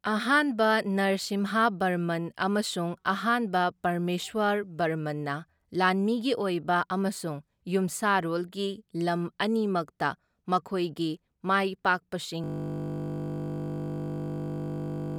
ꯑꯍꯥꯟꯕ ꯅꯔꯁꯤꯝꯍꯕꯔꯃꯟ ꯑꯃꯁꯨꯡ ꯑꯍꯥꯟꯕ ꯄꯔꯃꯦꯁꯋꯔꯕꯔꯃꯟꯅ ꯂꯥꯟꯃꯤꯒꯤ ꯑꯣꯏꯕ ꯑꯃꯁꯨꯡ ꯌꯨꯝꯁꯥꯔꯣꯜꯒꯤ ꯂꯝ ꯑꯅꯤꯃꯛꯇ ꯃꯈꯣꯏꯒꯤ ꯃꯥꯏꯄꯥꯛꯄꯁꯤꯡ ꯑꯣꯏꯔꯤ꯫